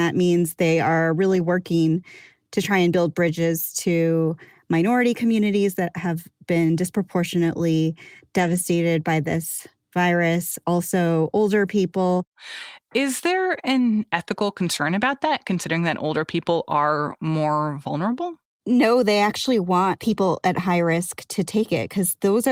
that means they are really working to try and build bridges to minority communities that have been disproportionately devastated by this virus, also older people. Is there an ethical concern about that, considering that older people are more vulnerable? No, they actually want people at high risk to take it because those are